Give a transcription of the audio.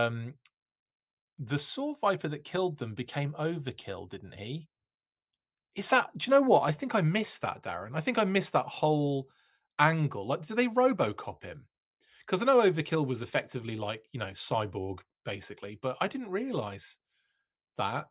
Um, the saw viper that killed them became overkill, didn't he? Is that? Do you know what? I think I missed that, Darren. I think I missed that whole angle. Like, did they RoboCop him? Because I know Overkill was effectively like you know cyborg basically, but I didn't realize that.